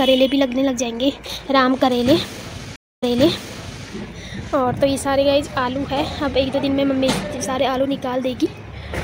करेले भी लगने लग जाएंगे राम करेले और तो ये सारे गाइज आलू है अब एक दो दिन में मम्मी सारे आलू निकाल देगी